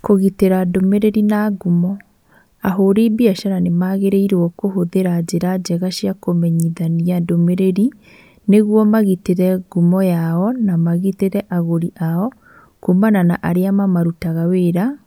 Kũgitĩra ndũmĩrĩri na ngumo: Ahũri biacara nĩ magĩrĩirũo kũhũthĩra njĩra njega cia kũmenyithania ndũmĩrĩri nĩguo magitĩre ngumo yao na magitĩre agũri ao kuumana na arĩa mamarutaga wĩra